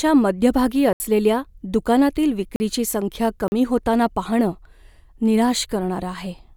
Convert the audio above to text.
मध्यभागी असलेल्या दुकानातील विक्रीची संख्या कमी होताना पाहणं निराश करणारं आहे.